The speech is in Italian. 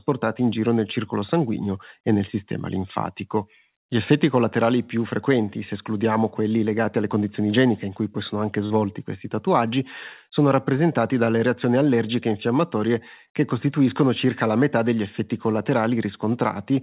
trasportati in giro nel circolo sanguigno e nel sistema linfatico. Gli effetti collaterali più frequenti, se escludiamo quelli legati alle condizioni igieniche in cui poi sono anche svolti questi tatuaggi, sono rappresentati dalle reazioni allergiche e infiammatorie che costituiscono circa la metà degli effetti collaterali riscontrati